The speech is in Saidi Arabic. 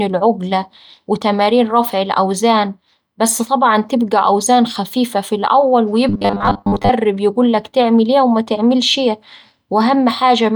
العقلة وتمارين رفع الأوزان بس طبعا تبقا أوزان خفيفة في الأول ويبق معاك مدرب يقولك تعمل ايه ومتعملش ايه، وأهم حاجة